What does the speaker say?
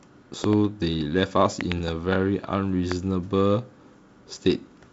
so they left us in a very unreasonable state